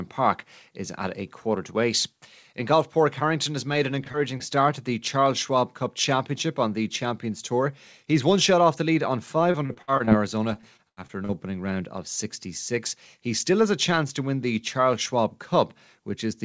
Park is at a quarter to eight. In golf, Padraig Harrington has made an encouraging start at the Charles Schwab Cup Championship on the Champions Tour. He's one shot off the lead on 500 par in Arizona after an opening round of 66. He still has a chance to win the Charles Schwab Cup, which is